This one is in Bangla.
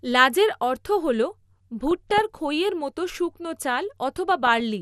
লাজের অর্থ হলো ভুট্টার খইয়ের মতো শুকনো চাল অথবা বার্লি।